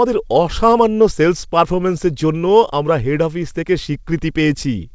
আমাদের অসামান্য সেল্‌স পারফরম্যান্সের জন্য আমরা হেড অফিস থেকে স্বীকৃতি পেয়েছি।